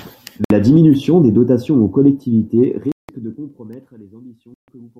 Mais la diminution des dotations aux collectivités risque de compromettre les ambitions que vous